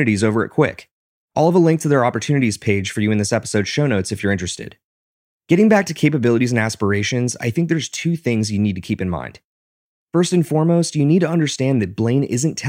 over at Qwick. I'll have a link to their opportunities page for you in this episode's show notes if you're interested. Getting back to capabilities and aspirations, I think there's two things you need to keep in mind. First and foremost, you need to understand that Blaine isn't